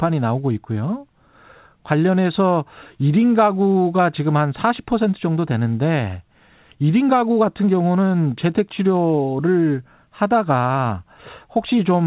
비판이 나오고 있고요. 관련해서 1인 가구가 지금 한 40% 정도 되는데 1인 가구 같은 경우는 재택 치료를 하다가 혹시 좀